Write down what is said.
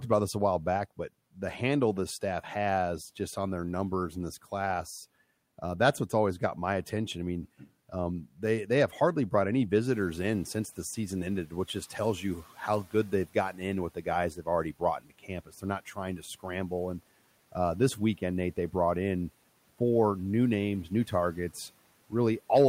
about this a while back, but the handle this staff has just on their numbers in this class. Uh, that's what's always got my attention. I mean, um, they they have hardly brought any visitors in since the season ended, which just tells you how good they've gotten in with the guys they've already brought into campus. They're not trying to scramble. And uh, this weekend, Nate, they brought in four new names, new targets. Really, all